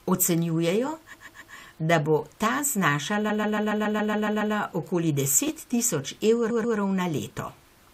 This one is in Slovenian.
Ocenjujejo, da bo ta znašala okoli deset tisoč evrov na leto.